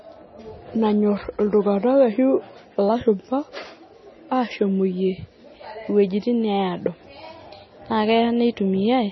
nanyorr iltunganak ashu ilashumba ashooyie iwuejitin neado naa keya neitumiay